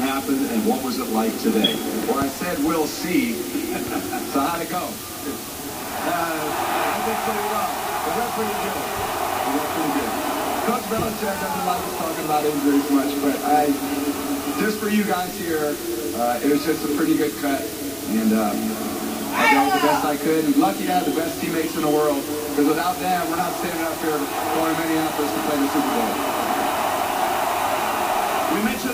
happened and what was it like today? Well, I said we'll see. so how'd it go? Uh, I did pretty well. Is that pretty good? Is pretty good? Coach Belichick doesn't like us talking about injuries much, but I, just for you guys here, uh, it was just a pretty good cut, and um, I got the best I could. And lucky to have the best teammates in the world, because without them, we're not standing up here going to Minneapolis to play the Super Bowl. We mentioned